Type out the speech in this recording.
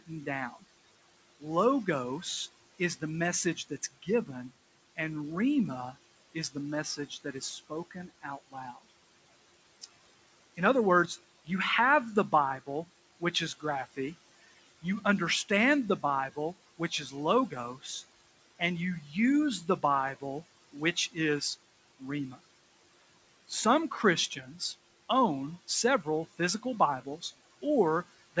down. Logos is the message that's given, and Rhema is the message that is spoken out loud. In other words, you have the Bible, which is graphy, you understand the Bible, which is logos, and you use the Bible, which is rhema. Some Christians own several physical Bibles, or they've